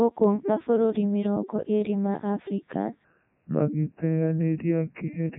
Gũkũ mabũrũri mĩrongo ĩrĩ ma Afrika magĩteyanĩria